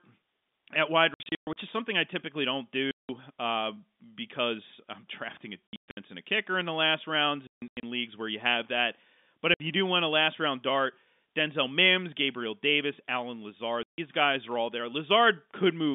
at wide receiver, which is something I typically don't do uh, because I'm drafting a defense and a kicker in the last rounds in in leagues where you have that. But if you do want a last round dart Denzel Mims, Gabriel Davis, Allen Lazard. These guys are all there. Lazard could move